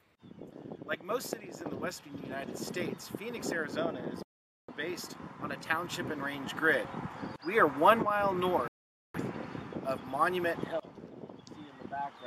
Like most cities in the western United States, Phoenix, Arizona is based on a township and range grid. We are one mile north of Monument Hill, see in the background